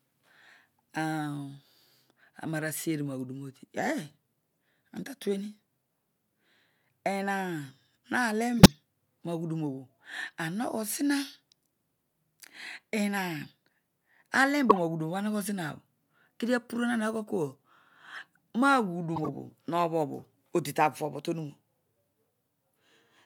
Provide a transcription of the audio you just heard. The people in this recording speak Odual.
maa aseri roaghduroobho todi eeh tatueni enaan halen roa ghuduroo bho anoghozina etaan alerobọro aghudurobho anogho bo zina bho kedio apu ruan ana aghool kua roaghuduro obho hobho bho odita vobho tonu roa,